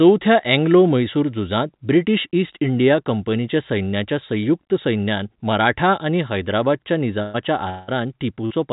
चवथ्या अँग्लो म्हैसूर झुजांत British East India कंपनीच्या सैन्याच्या संयुक्त सैन्यान मराठा आनी हैदराबादच्या निजामाच्या आदारान टिपूचो